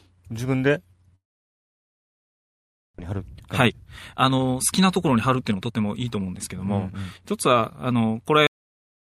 自分でに貼る。はい。あの、好きなところに貼るっていうのもとってもいいと思うんですけども、うんうん、一つは、あの、これ、